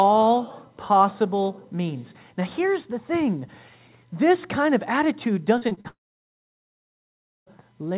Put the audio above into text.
All possible means. Now, here's the thing this kind of attitude doesn't laid